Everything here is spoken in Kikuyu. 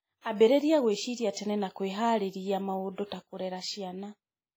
Ambĩrĩria gwĩciria tene na kwĩhaarĩria maũndũ ta kũrera ciana.